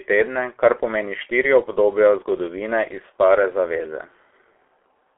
tedne, kar pomeni štiri obdobja zgodovine iz Stare zaveze.